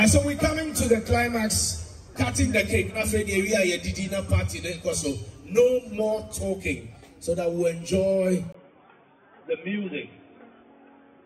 And so we're coming to the climax, cutting the cake. We are your dinner party. So no more talking so that we enjoy the music.